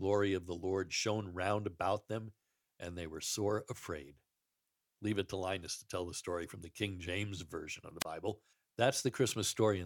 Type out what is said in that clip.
glory of the Lord shone round about them, and they were sore afraid. Leave it to Linus to tell the story from the King James Version of the Bible. That's the Christmas story in